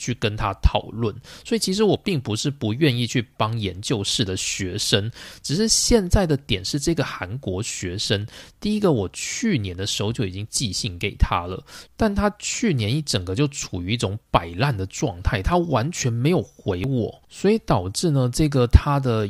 去跟他讨论。所以其实我并不是不愿意去帮研究室的学生，只是现在的点是这个韩国学生，第一个我去年的时候就已经寄信给他了，但他去年一整个就处于一种摆烂的状态，他完。完全没有回我，所以导致呢，这个他的